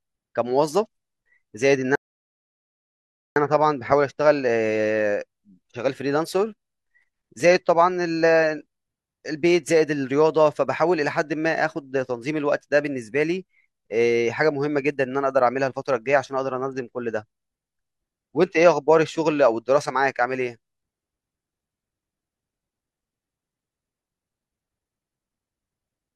كموظف زائد إن أنا طبعا بحاول أشتغل آه، شغال فريلانسر زائد طبعا ال- البيت زائد الرياضه فبحاول الى حد ما اخد تنظيم الوقت ده بالنسبه لي إيه، حاجه مهمه جدا ان انا اقدر اعملها الفتره الجايه عشان اقدر انظم كل ده وانت ايه اخبار الشغل او الدراسه معاك عامل ايه